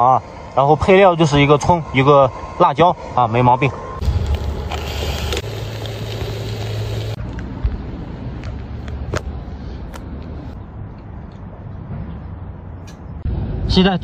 啊，然后配料就是一个葱，一个辣椒啊，没毛病。现在